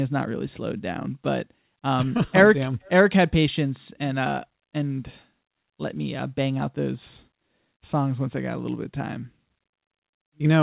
has not really slowed down. But um, oh, Eric damn. Eric had patience and uh and let me uh, bang out those songs once I got a little bit of time. You know,